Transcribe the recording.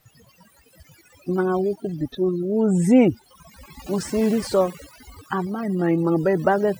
ananga awu ku bitiu wu zii ngɔ si iri amma imangmang